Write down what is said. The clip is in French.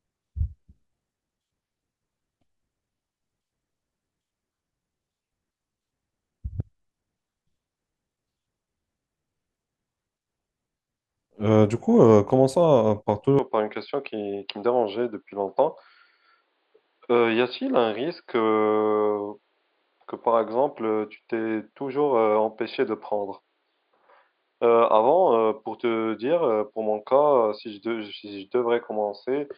Euh, du coup, euh, commençons euh, par, tout- par une question qui, qui me dérangeait depuis longtemps. Euh, y a-t-il un risque euh, que, par exemple, tu t'es toujours euh, empêché de prendre? Euh, avant, euh, pour te dire, euh, pour mon cas, euh, si je, de- si je devrais commencer,